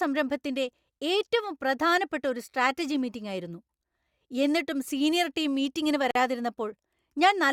സംരഭത്തിൻ്റെ ഏറ്റവും പ്രധാനപ്പെട്ട ഒരു സ്ട്രാറ്റജി മീറ്റിങ് ആയിരുന്നു; എന്നിട്ടും സീനിയർ ടീം മീറ്റിങ്ങിന് വരാതിരുന്നപ്പോൾ ഞാൻ